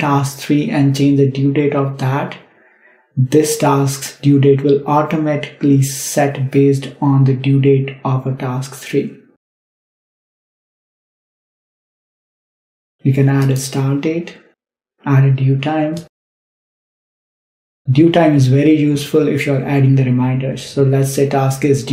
task three and change the due date of that, this task's due date will automatically set based on the due date of a task three. You can add a start date, add a due time, due time is very useful if you're adding the reminders. So let's say task is